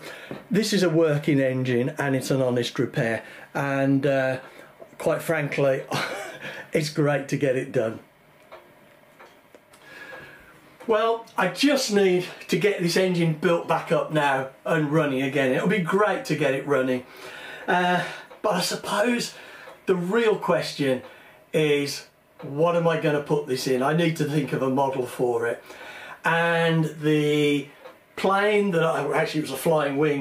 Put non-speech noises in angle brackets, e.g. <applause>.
this is a working engine and it's an honest repair and uh, quite frankly <laughs> it's great to get it done well, I just need to get this engine built back up now and running again. It'll be great to get it running. Uh, but I suppose the real question is, what am I going to put this in? I need to think of a model for it. And the plane that I actually was a flying wing